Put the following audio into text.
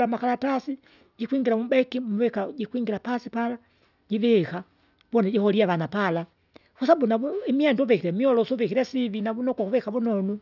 amakaratasi, jikwingira mubeki muvika jikwingira pasi pala, jivika, voni jivolie avana pala, kwasabu navu imwenda uvike mwolosu uvikire sivi navunokwa ukuvika vunonu.